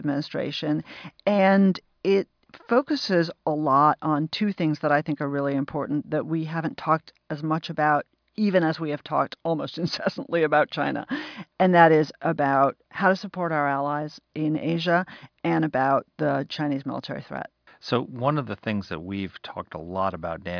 administration, and it focuses a lot on two things that I think are really important that we haven't talked as much about even as we have talked almost incessantly about China. And that is about how to support our allies in Asia and about the Chinese military threat. So, one of the things that we've talked a lot about,